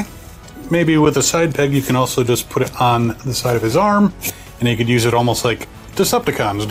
Maybe with a side peg, you can also just put it on the side of his arm and he could use it almost like Decepticons